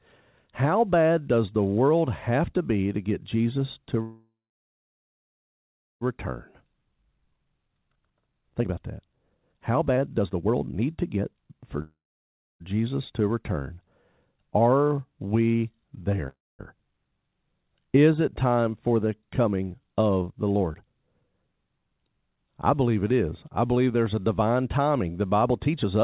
How bad does the world have to be to get Jesus to return? Think about that. How bad does the world need to get for Jesus to return? Are we there? Is it time for the coming of the Lord? I believe it is. I believe there's a divine timing. The Bible teaches